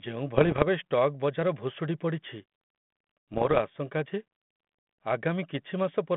ଯେଉଁଭଳି ଭାବେ ଷ୍ଟକ୍ ବଜାର ଭୁଶୁଡ଼ି ପଡ଼ିଛି, ମୋର ଆଶଙ୍କା ଯେ ଆଗାମୀ କିଛି ମାସ